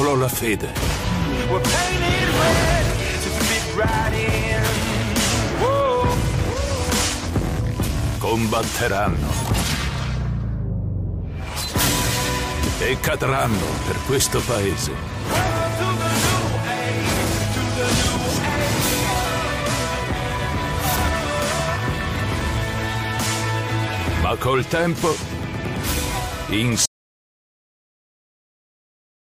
la fede. Combatteranno. E cadranno per questo paese. ma col tempo insorgeranno